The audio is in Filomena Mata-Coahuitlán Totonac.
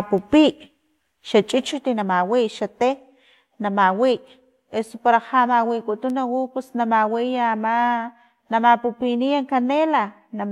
mapupiy xa chuchuy na mawiy xa te na mawiy eso para ja mawikutun u pus na mawiya ama na mapupiniy canela na